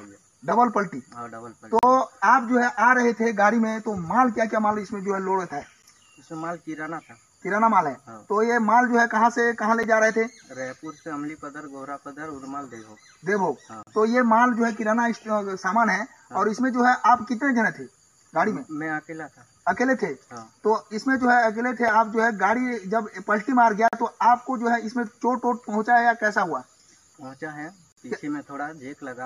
हो गया डबल पलटी हाँ डबल पलटी तो आप जो है आ रहे थे गाड़ी में तो माल क्या क्या माल इसमें जो है लोड़ा था इसमें माल किराना था किराना माल है हाँ। तो ये माल जो है कहाँ से कहाँ ले जा रहे थे रायपुर से अमली पदर गोरा पदर उर्माल देवो देवो हाँ। तो ये माल जो है किराना सामान है हाँ। और इसमें जो है आप कितने जने थे गाड़ी में मैं अकेला था अकेले थे हाँ। तो इसमें जो है अकेले थे आप जो है गाड़ी जब पलटी मार गया तो आपको जो है इसमें चोट वोट पहुँचा है या कैसा हुआ पहुँचा है पीछे में थोड़ा जेक लगा